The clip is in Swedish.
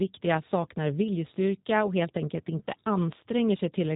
saknar viljestyrka och helt enkelt inte anstränger sig tillräckligt